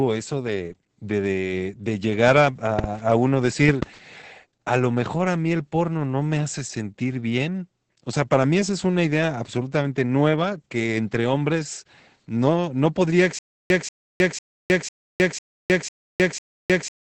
eso de, de, llegar a, uno decir, a lo mejor a mí el porno no me hace sentir bien. O sea, para mí esa es una idea absolutamente nueva que entre hombres no, no podría